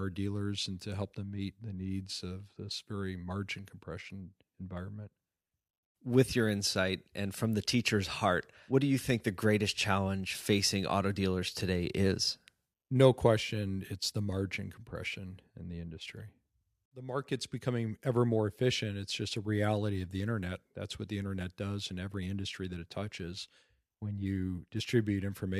our dealers and to help them meet the needs of this very margin compression environment. With your insight and from the teacher's heart, what do you think the greatest challenge facing auto dealers today is? no question, it's the margin compression in the industry. The market's becoming ever more efficient. It's just a reality of the internet. That's what the internet does in every industry that it touches. When you distribute information